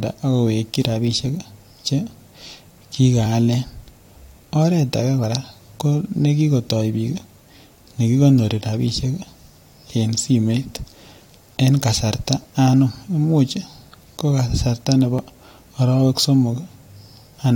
ak kowekyi rabishek che kikaalen. Oret age koraa ko ne kigotoi biik ii ne kigonori rabishek ii en simoit en kasarta anum. Imuch ko kasarta nebo orowek somok ii